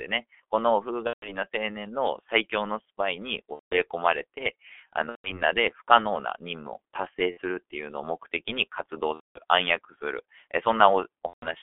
でね、この風変な青年の最強のスパイに教え込まれて、あのなで不可能な任務を達成するっていうのを目的に活動暗躍する、えー、そんなお話